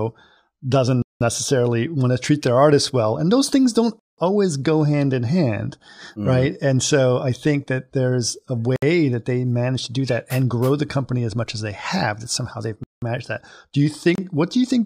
doesn't necessarily want to treat their artists well. And those things don't always go hand in hand, mm. right? And so I think that there's a way that they manage to do that and grow the company as much as they have that somehow they've managed that. Do you think, what do you think